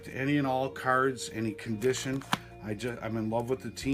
any and all cards, any condition. I just I'm in love with the team.